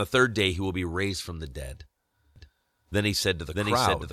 the third day he will be raised from the dead. Then he said to the crowd,